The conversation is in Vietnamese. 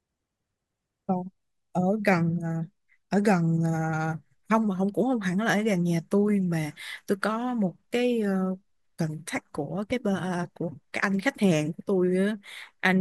Còn ở gần à, ở gần à, không mà không cũng không hẳn là ở gần nhà tôi mà tôi có một cái uh, contact của cái bờ- à, của cái anh khách hàng của tôi á. anh